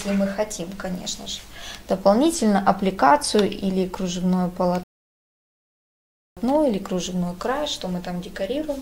мы хотим, конечно же, дополнительно аппликацию или кружевное полотно, или кружевной край, что мы там декорируем,